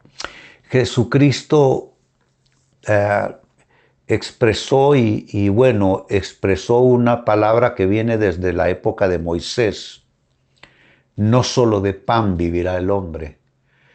Jesucristo eh, expresó y, bueno, expresó una palabra que viene desde la época de Moisés. No solo de pan vivirá el hombre,